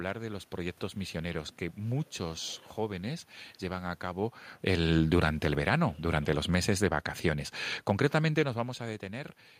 hablar de los proyectos misioneros que muchos jóvenes llevan a cabo durante el verano, durante los meses de vacaciones. Concretamente nos vamos a detener